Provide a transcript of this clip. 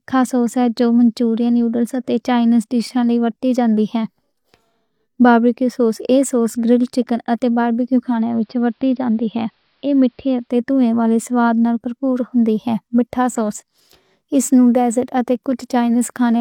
تیکھا سوس ہے جو منچورین تے چائنیز ڈِشز ’چ ورتی جاندی ہے۔ باربی کیو سوس ایہ گرلڈ چکن تے باربی کیو کھانے ’چ ورتی جاندی ہے۔ ایہ میٹھے تے تیکے سواد نال بھرپور ہوندی ہے۔ میٹھا سوس ایہ نوں ڈیزرٹ تے کچھ چائنیز کھانیاں